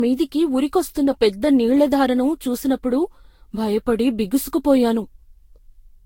మీదికి ఉరికొస్తున్న పెద్ద నీళ్ళ ధారను చూసినప్పుడు భయపడి, బిగుసుకుపోయాను.